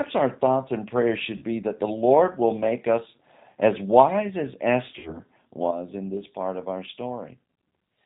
our thoughts and prayers should be that the Lord will make us as wise as Esther was in this part of our story.